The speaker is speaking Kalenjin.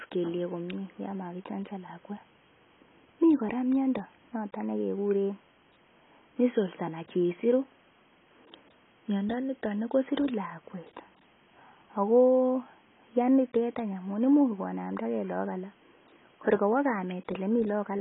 kelyek komye yon magijanjan lakwet. Mi kora miando noto nekekure Measles anan Chesiru, miando niton kosiru lakwet ago yanitet amun imuch konambda ge lagok alak. Kor kowo kamet ele me lagok